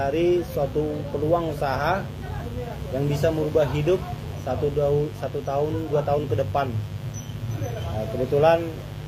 suatu peluang usaha yang bisa merubah hidup satu, satu tahun dua tahun ke depan. Nah, kebetulan